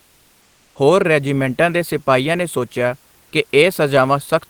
ਹੋਰ ਰੈਜੀਮੈਂਟਾਂ ਦੇ ਸਿਪਾਹੀਆਂ ਨੇ ਸੋਚਿਆ ਕੀ ਇਹ ਸਜ਼ਾਵਾਂ ਸਖ਼ਤ